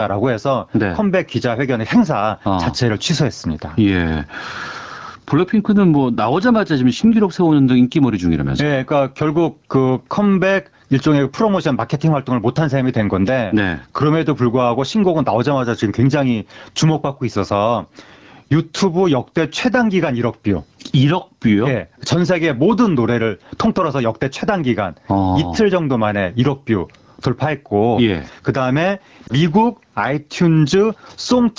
있다라고 해서 네. 컴백 기자회견의 행사 어. 자체를 취소했습니다. 예. 블랙핑크는 뭐 나오자마자 지금 신기록 세우는 등 인기몰이 중이라면서 예, 그러니까 결국 그 컴백 일종의 프로모션 마케팅 활동을 못한 셈이 된 건데 네. 그럼에도 불구하고 신곡은 나오자마자 지금 굉장히 주목받고 있어서 유튜브 역대 최단 기간 1억 뷰. 1억 뷰요? 예. 전 세계 모든 노래를 통틀어서 역대 최단 기간 어. 이틀 정도 만에 1억 뷰 돌파했고 예. 그다음에 미국 아이튠즈 송